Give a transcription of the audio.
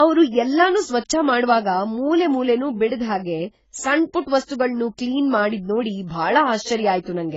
ಅವ್ರು ಎಲ್ಲನೂ ಸ್ವಚ್ಛ ಮಾಡ್ವಾಗ ಮೂಲೆಮೂಲೆನೂ ಬಿಡ್ದ್‌ ಹಾಗೆ, ಸಣ್ಪುಟ್‌ ವಸ್ತುಗಳ್ನೂ ಕ್ಲೀನ್‌ ಮಾಡಿದ್ನೋಡಿ ಭಾಳ ಆಶ್ಚರ್ಯ ಆಯ್ತು ನಂಗೆ.